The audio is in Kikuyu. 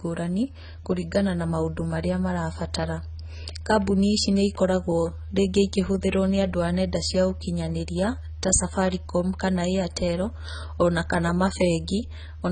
ngũrani, kũringana na maũndũ marĩa marabatara. Kambũni ici nĩ ikoragwo rĩngĩ ikĩhũthĩrwo nĩ andũ a nenda cia ũkinyanĩria ta Safaricom, kana Airtel, ona kana mabengi, ona